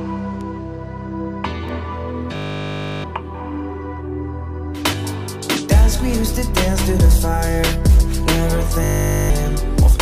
we used to dance to the fire, never thinking of